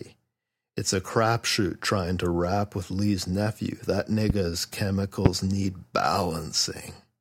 It's a crapshoot trying to rap with Lee's nephew. That nigga's chemicals need balancing.